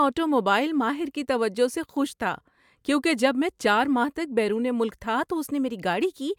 automobile ماہر کی توجہ سے خوش تھا کیونکہ جب میں چار ماہ تک بیرون ملک تھا تو اس نے میری گاڑی کی